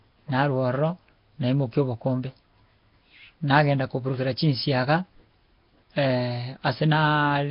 narwo ororo, naimoki obokombe, nagenda koburugera chinsiaga ase naaaare